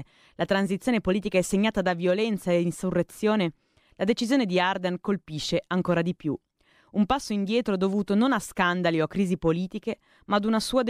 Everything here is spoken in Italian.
la transizione politica è segnata da violenza e insurrezione, la decisione di Arden colpisce ancora di più. Un passo indietro dovuto non a scandali o a crisi politiche, ma ad una sua